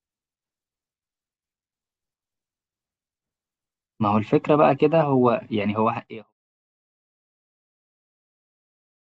ما هو الفكرة بقى كده هو يعني هو إيه، هو الواحد يعني فينا ما عملش حاجة غلط